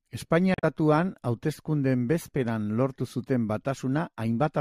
Espainiako Estatuan hauteskundeen bezperan lortu zuten batasuna hainbat